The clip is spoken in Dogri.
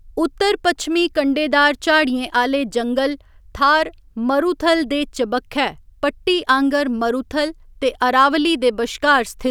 उत्तर पच्छमी कंडेदार झाड़ियें आह्‌‌‌ले जंगल थार मरूथल दे चबक्खै पट्टी आहंगर मरूथल ते अरावली दे बश्कार स्थित